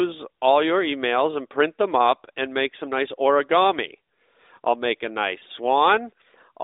all your emails and print them up and make some nice origami. I'll make a nice swan.